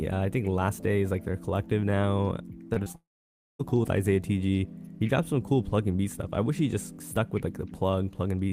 Uh, I think last day is like their collective now. That is of cool with Izaya Tiji. He dropped some cool pluggnb stuff. I wish he just stuck with like the plug, pluggnb.